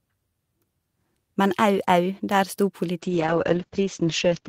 Men au, au , der sto politiet, og ølprisen skjøt